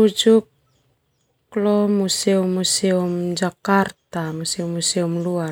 merujuk leo museum-museum Jakarta, museum-museum luar.